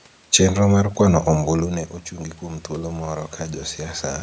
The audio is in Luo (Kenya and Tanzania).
Chenro mar kwano obulu ne ochungi kuom thuolo moro ka josiasa,